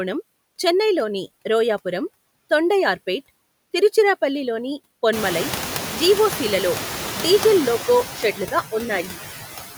చెన్నైలోని రోయాపురం, తొండైయార్పేట్, తిరుచిరాపల్లిలోని పొన్మలై, జిఒసి లలో డీజిల్ లోకో షెడ్లుగా ఉన్నాయి.